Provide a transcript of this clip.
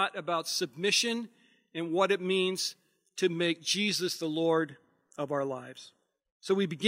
about submission and what it means to make Jesus the Lord of our lives. So we begin